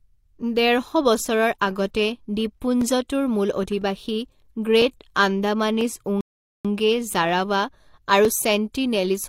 ডেৰ শ বছৰৰ আগতে দ্বীপপুঞ্জটোৰ মূল অধিবাসী গ্ৰেট আন্দামানিজ ওঙ্গে জাৰাৱা আৰু ছেণ্টিনেলীজসকলৰ